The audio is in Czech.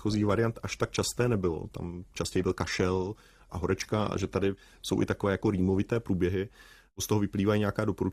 předchozích variant až tak časté nebylo. Tam častěji byl kašel a horečka a že tady jsou i takové jako rýmovité průběhy. Z toho vyplývají nějaká doporučení,